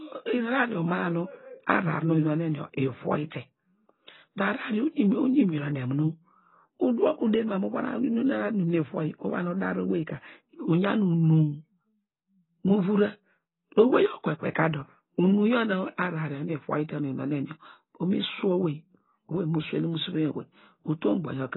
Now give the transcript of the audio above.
ahrar yor ivuyite dor ahrar yor unim yunone munu utom okunu uderi munu ahrar yor ivuyite wor ka uderi mamu uyinonen inum nu ivuwyite uva dar` owei dor mu vur`a, owey yor okwekwe ka da inu yor nu ahrar ivuwyite yor ni su owey, utom uboyor